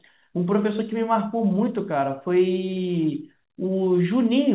um professor que me marcou muito, cara, foi o Juninho.